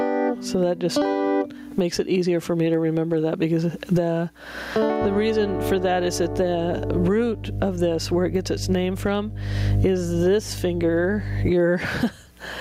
So that just makes it easier for me to remember that because the the reason for that is that the root of this, where it gets its name from, is this finger, your